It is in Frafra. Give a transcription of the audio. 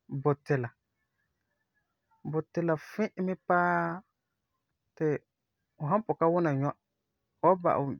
butila. Butila fi'ɛ mɛ paa ti fu san pugum ka wuna nyɔa, fu wan ba'am,